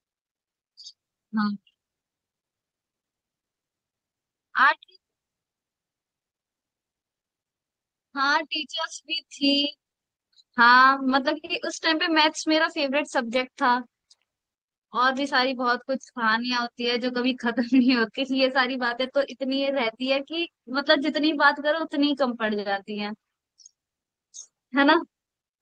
हाँ आठवीं हाँ टीचर्स भी थी हाँ मतलब कि उस टाइम पे मैथ्स मेरा फेवरेट सब्जेक्ट था और भी सारी बहुत कुछ कहानियां होती है जो कभी खत्म नहीं होती ये सारी बातें तो इतनी ये रहती है कि मतलब जितनी बात करो उतनी कम पड़ जाती है है ना